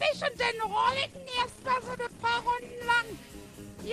und den roll ich erstmal so eine paar